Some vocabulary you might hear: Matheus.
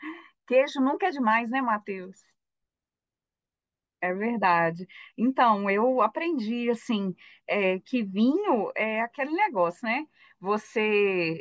Queijo nunca é demais, né, Matheus? É verdade. Então, eu aprendi assim, é, que vinho é aquele negócio, né? Você,